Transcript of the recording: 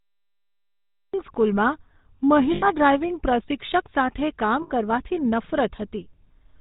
સ્કૂલમાં મહિલા ડ્રાઈવિંગ પ્રશિક્ષક સાથે કામ કરવાથી નફરત હતી.